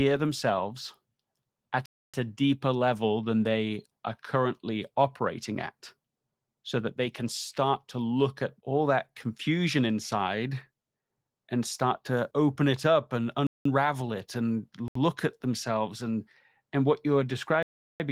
hear themselves at a deeper level than they are currently operating at so that they can start to look at all that confusion inside and start to open it up and unravel it and look at themselves and and what you're describing